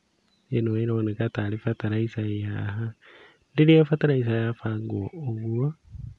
ĩno ĩroneka tarĩ bataraitha ĩ haha. Rĩrĩa bataraitha yabangwo ũguo